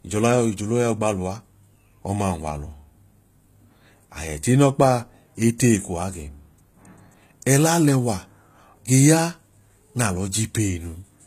ijulọya ijulọya ogba luwa ọma unwalu, ayẹ t'inọkpa etei kwuwa gẹn ẹlaalẹwa ge ya n'alọ iji peyi nunn